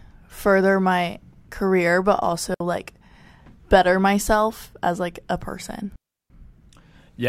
further my career, but also like better myself as like a person.